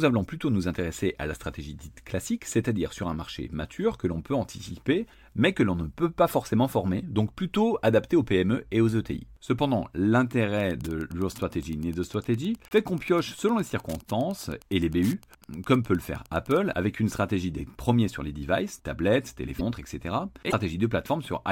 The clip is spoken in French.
allons plutôt nous intéresser à la stratégie dite classique, c'est-à-dire sur un marché mature que l'on peut anticiper, mais que l'on ne peut pas forcément former, donc plutôt adapté aux PME et aux ETI. Cependant, l'intérêt de Your Strategy Need de Strategy fait qu'on pioche selon les circonstances et les BU, comme peut le faire Apple, avec une stratégie des premiers sur les devices, tablettes, téléphones, montres, etc., et stratégie de plateforme sur